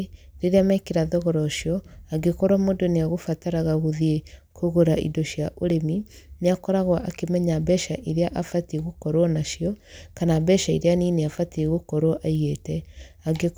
rĩrĩa mekĩra thogora ũcio, angĩkorwo mũndũ nĩ egũbataraga gũthiĩ kũgũra indo cia ũrĩmi, nĩ akoragwo akĩmenya mbeca irĩa abatiĩ gũkorwo nacio, kana mbeca irĩa nini abatiĩ gũkorwo aigĩte. Angĩkorwo